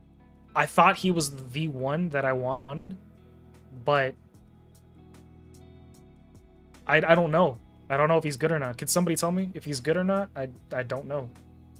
I thought he was the one that I wanted, but I, I don't know. I don't know if he's good or not. Could somebody tell me if he's good or not? I, I don't know.